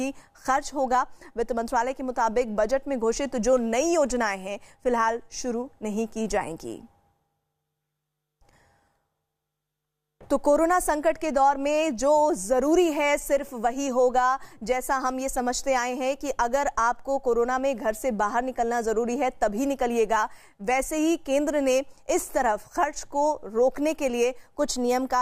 ही खर्च होगा वित्त मंत्रालय के मुताबिक बजट में घोषित जो नई योजनाएं हैं फिलहाल शुरू नहीं की जाएंगी तो कोरोना संकट के दौर में जो ज़रूरी है सिर्फ वही होगा जैसा हम ये समझते आए हैं कि अगर आपको कोरोना में घर से बाहर निकलना ज़रूरी है तभी निकलिएगा वैसे ही केंद्र ने इस तरफ खर्च को रोकने के लिए कुछ नियम